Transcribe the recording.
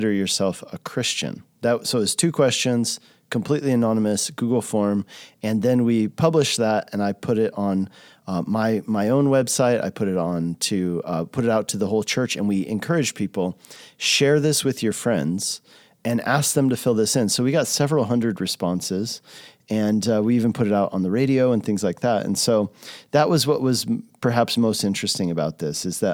yourself a Christian? That, so it's two questions completely anonymous Google form, and then we publish that, and I put it on uh, my my own website. I put it on to uh, put it out to the whole church, and we encourage people share this with your friends and ask them to fill this in. So we got several hundred responses, and uh, we even put it out on the radio and things like that. And so that was what was perhaps most interesting about this is that